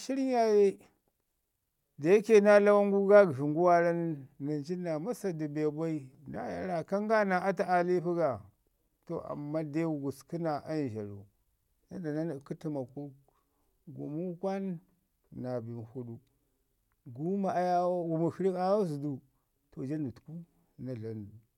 shirin yaaye da naa Lawan gu gagzhin gu waara nən nancun naa masa du be baji naa raakan naa atu aa tiipu ga. To amman den gusku naa amzharu se da na nəpku təmaku gumu kwan naa bin fuɗu, guuma ayaawo- gumu shirin ayawa jədu, jandutku naa dlamu du.